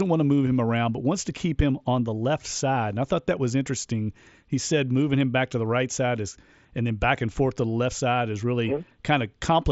want to move him around, but wants to keep him on the left side. And I thought that was interesting. He said moving him back to the right side is and then back and forth to the left side is really mm-hmm. kind of complicated